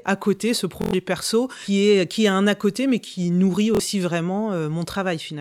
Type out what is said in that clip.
à côté ce projet perso qui est qui a un à côté, mais qui nourrit aussi vraiment euh, mon travail finalement.